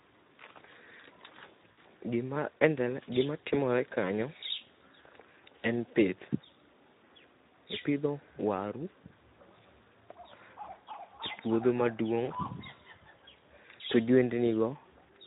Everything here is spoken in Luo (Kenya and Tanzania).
Gimatimore kaeni en pith, ipidho waru e puodho maduong' to jwendnigo